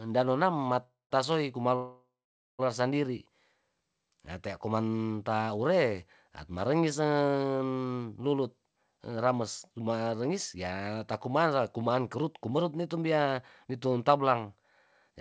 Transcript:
danonam matasoy komalor sandiri atea koman ta ure at marengi sen lulut rames tu maengis ya takuma komaan kerut kumerut nitumbea witun tablang